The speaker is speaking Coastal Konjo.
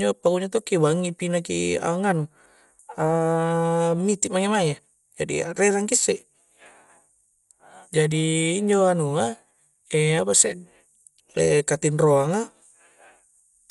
injo pakunjo tokki bangngi pi na ki angnganu ammiti mange-mange jadi akrerang ki isse jadi injo anua apasse katinroanga